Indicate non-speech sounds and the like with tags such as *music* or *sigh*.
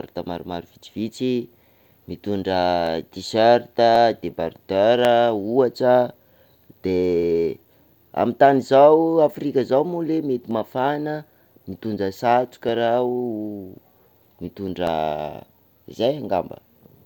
sorta maromaro vitsivitsy, mitondra t-shirt, debardeur ohatra, amin'ny tany zao Afrika zao moa ley mety mafana, mitondra satroka r'aho, mitondra *hesitation* zay ngamba.